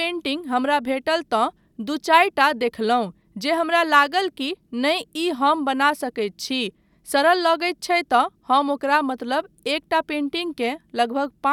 painting हमरा भेटल तँ दू चारिटा देखलहुँ जे हमरा लागल कि नहि ई हम बना सकैत छी, सरल लगैत छै तँ हम ओकरा मतलब एकटा पेंटिंग केँ लगभग